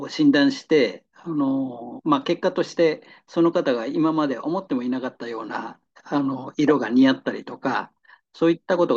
う診断して、あのーまあ、結果としてその方が今まで思ってもいなかったような、あの色が似合ったりとか、そういったこと